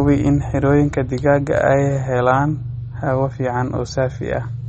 Hubi in xirooyinka digaaga ay helaan hawo fican oo safi ah.